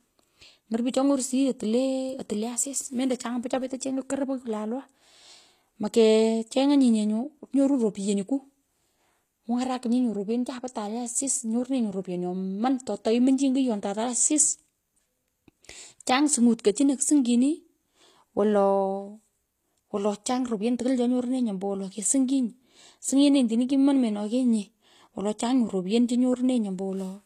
nyoru pich cho ny’orishiyi ati, leo ati lee asis, mendo chang pich cho petei kuchenyei koro pogh lalwa. Mokecheny’anyinye nyu nyoronyi, ropyeniku. Kung’arakinyi ropyenichai po ata le asis, nyoronenyi, nyo ropyen nyoman ato taiminchinyi ngiyon tu ata le asis, chang sunyutko chini, kusung chini woloo, wolo chany ropyeno tukwol cho nyorunenyi. ombowolo kisungchinyi, suny’enenyi tini kwimon menokenyinye wolo chang nyu ropyenu cho nyorunenyi ombowolo.